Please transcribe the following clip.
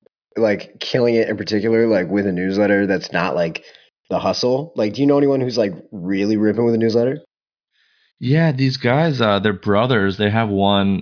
like killing it in particular like with a newsletter that's not like the hustle like do you know anyone who's like really ripping with a newsletter yeah, these guys, uh, they're brothers. They have one